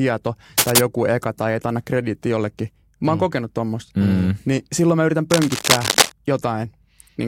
tieto tai joku eka tai et anna krediitti jollekin. Mä oon mm. kokenut tuommoista. Mm. Niin silloin mä yritän pönkittää jotain. Niin,